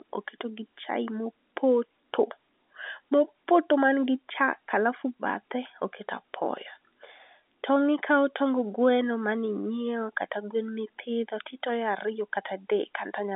oketo gi chai mopoto mopoto mangi chak alafu bathe oketo apoyo, tong' ikawo tong gweno maninyiewo kata ngwen mipitho to itoyo ariyo kata adek anto anya